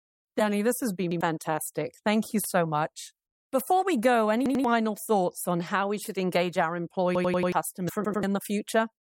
Danny, this has been fantastic. Thank you so much. Before we go, any final thoughts on how we should engage our employees and customers differently in the future?